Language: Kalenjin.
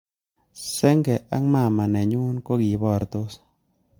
Senge ak maama nenyu ko ki bortos